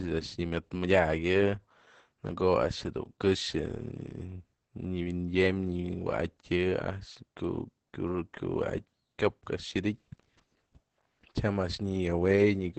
ñë'ë nya mëdmëdyakyë në ko'o a'ax dun kë xë nyawinyëm nyawi'in wyatyë a'axë kyopë a'ax xëdytë, tyam a'ax nyanawe'y